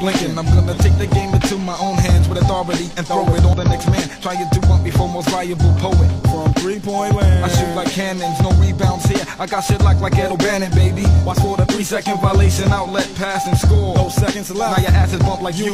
blinking. I'm gonna take the game into my own hands with authority and throw it on the next man. Trying to bump me for most valuable poet. From three point land, I shoot like cannons, no rebounds here. I got shit like like Ed O'Bannon, baby. Watch for the three second violation, outlet pass and score. No seconds left. Now your ass is bumped like